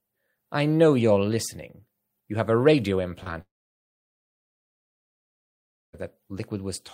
I know you're listening. You have a radio implant that Liquid was